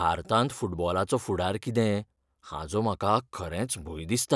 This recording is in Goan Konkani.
भारतांत फुटबॉलाचो फुडार कितें, हाचो म्हाका खरेच भंय दिसता